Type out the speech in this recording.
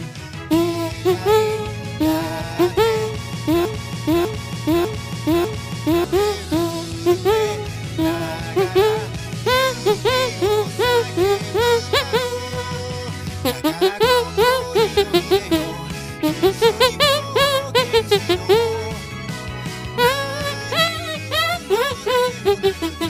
Ha ha ha!